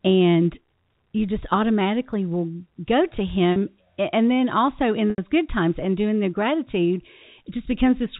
And you just automatically will go to Him. And then also in those good times and doing the gratitude, it just becomes this